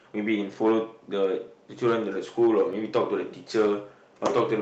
maybe in follow the children to the school or maybe talk to the teacher or talk to